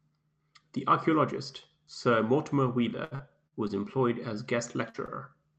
The archaeologist, Sir Mortimer Wheeler, was employed as guest lecturer.